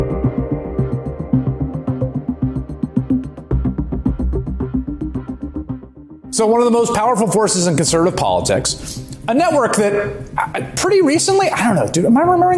So, one of the most powerful forces in conservative politics, a network that uh, pretty recently, I don't know, dude, am I remembering